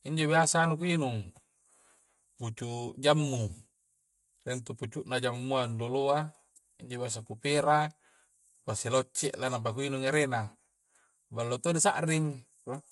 injo biasa nu anu ku nginung pucu' jammu re' intu pucu'na jammuang' doloa injo' biasa ku pera' pasilocce'la nampa ku nginung ere'na. ballo to' disa'ring